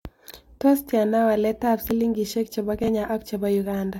Tos' tiana waletab silingisiek chebo kenya ak chebo uganda